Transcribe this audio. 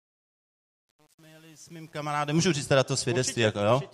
a jednou jsme jeli s mým kamarádem, můžu říct teda to svědectví, určitě, jako, jo? Určitě,